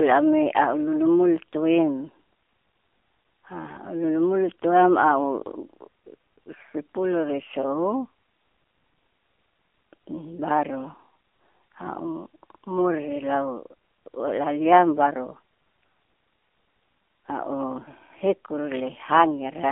ame aunulumoltoem aulolu molto am au isipul risou baru au murilau laliam baru au heku liariaram